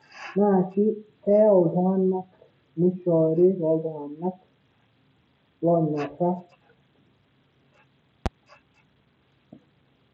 naa pee ayau iltung'anak nishoori toltung'anak.